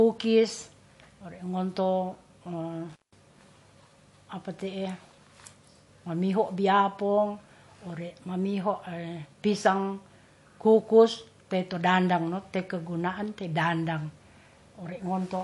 kukis ore ngonto apa te'e mamiho biapong ore mamiho pisang kukus pe to dandang no te kegunaan te dandang ore ngonto